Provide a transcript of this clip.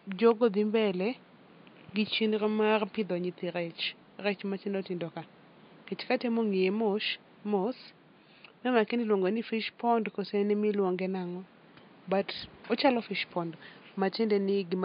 jo go dhi mbele gi chenro mar pidho nyithi rech. Rech ma tindo tindo ka nikech ka atemo ng'iye mosh mos ma ema akia ni iluonge ni fish pond kata iluonge nang'o but ochalo fish pond ma tiende ni gi ma